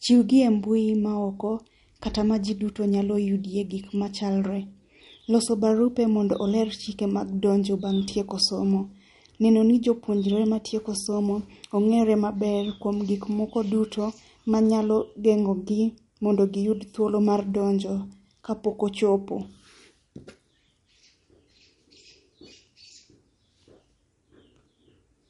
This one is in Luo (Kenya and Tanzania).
Chiw gi e mbui maoko kata majiduto nyalo yudie gik machalre loso barupe mondo oler chike mag donjo bang' tieko somo. Neno ni jopuonjre mag tieko somo ong'ere maber kuom gik moko duto manyalo geng'ogi mondo giyud thuolo mar donjo kapok ochopo.